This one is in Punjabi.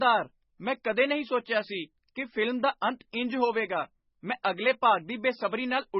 ਮੈਂ ਕਦੇ ਨਹੀਂ ਸੋਚਿਆ ਸੀ ਕਿ ਫ਼ਿਲਮ ਦਾ ਅੰਤ ਇੰਜ ਹੋਵੇਗਾ। ਮੈਂ ਅਗਲੇ ਭਾਗ ਦੀ ਬੇਸਬਰੀ ਨਾਲ